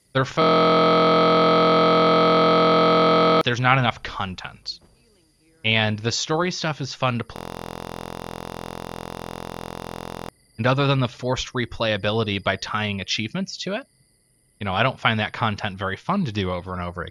they're focusing there's not enough content. And the story stuff is fun to play And other than the forced replayability by tying achievements to it, you know, I don't find that content very fun to do over and over